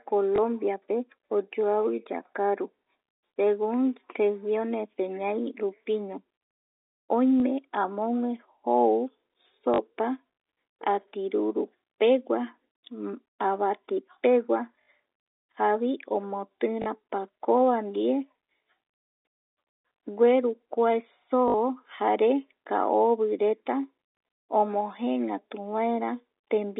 Colombiape oyoavi yakaru según regionepe ñairupiño, oime amogue jou sopa atirurupegua avatipegua javoi omotira pakova ndie gueru kuae soo jare kaovireta omojeengatuvaera tembiu